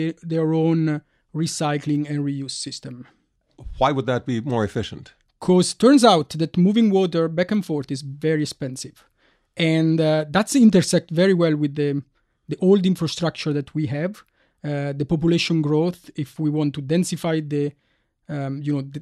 the, their own recycling and reuse system why would that be more efficient? Because turns out that moving water back and forth is very expensive, and uh, that's intersect very well with the the old infrastructure that we have, uh, the population growth. If we want to densify the um, you know the,